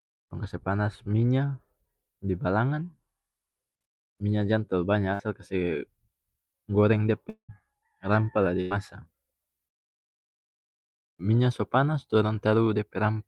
tong kse panas minya di balangan minya jang talu banya asal kase goreng dia rampah la dia masa minya so panas torang taru dia pe rampah